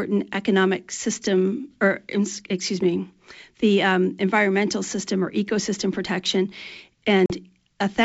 Economic system, or excuse me, the um, environmental system or ecosystem protection, and